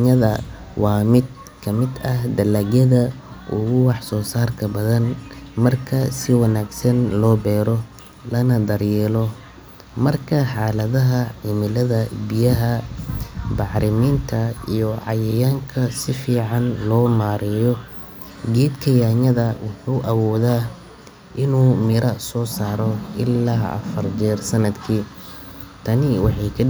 nyanyada waa mid kamid ah dalagyada ugu wax soo saarka badan marka si wanagsan loo beero lana dar yeelo, marka xaladaha cimilada biyaha bacraminta iyo cayayaanka sifican loo maareyo, geedka nyanyada wuxuu awooda inuu mira soo saaro ilaa afar jeer sanadki, tani waxeey